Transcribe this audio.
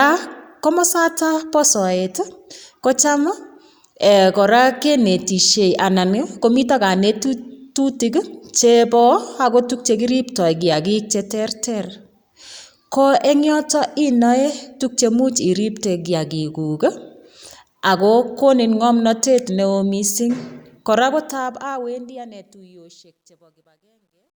komosoto bo soet kocham kora kinetisie anan ii komiten konetutik chebo tuguk akot chekiripto kiakik cheterter ko en yoton inoe cheimuch iripte kiakiguk ii ago konin ng'omnotet neo missing'. Kora kotab owendi ane tuyosiek chebo kipagenge